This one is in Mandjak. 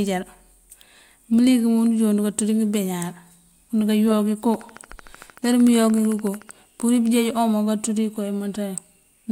mёlik unda joo und káţύrí ngёbeeñuwar, und kayowag iko. Uler uwí mёyowaagí mёёmpύrír pёёnjeej omo kaţύrí iko imёёnţёyun